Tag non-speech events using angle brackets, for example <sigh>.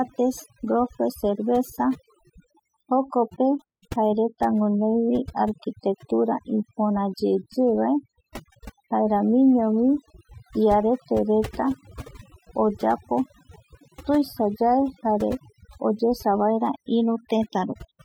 cerveza <noise> jokope jaereta <noise> guinoi arquitectura ipöra yeyevae, <noise> jaeramiñovi iaretereta tuisa <noise> yae oyeesavaera iru tëtarupi